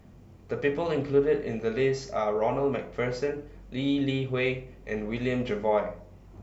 The People included in The list Are Ronald MacPherson Lee Li Hui and William Jervois